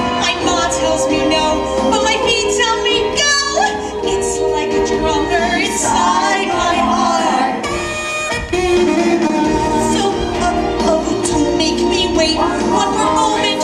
inside.